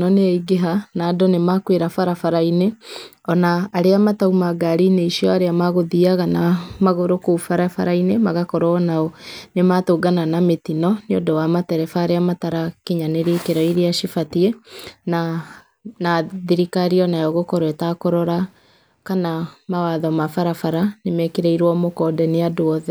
nĩ yaingĩha, na andũ nĩ makuĩra barabara-inĩ, ona arĩa matauma ngari-inĩ icio arĩa magũthiaga na magũrũ kũu barabara-inĩ, magakorwo onao nĩ matũngana na mĩtino, níĩũndũ wa matereba arĩa matarakinyanĩrio ikĩro irĩa cibatiĩ. Na na thirikari onayo gũkorwo ĩtakũrora kana mawatho ma barabara, nĩ mekĩrĩirwo mũkonde nĩ andũ othe.